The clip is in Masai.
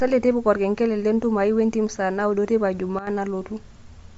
tipika orkengele le entumo ai we entiim saa naudo teipa jumaa nalotu